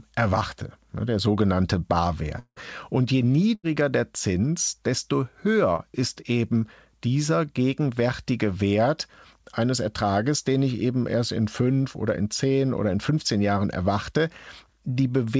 erwarte, ne, der sogenannte Barwert. Und je niedriger der Zins, desto höher ist eben dieser gegenwärtige Wert, eines Ertrages, den ich eben erst in fünf oder in zehn oder in 15 Jahren erwarte, die